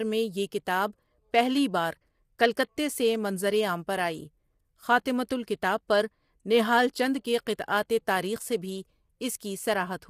میں یہ کتاب پہلی بار کلکتے سے منظرِ عام پر آئی خاتمہ الکتاب پر نہال چند کے قطعاتِ تاریخ سے بھی اس کی صراحت